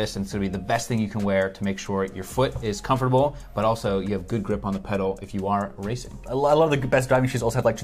this, and it's gonna be the best thing you can wear to make sure your foot is comfortable, but also you have good grip on the pedal if you are racing. A lot of the best driving shoes also have like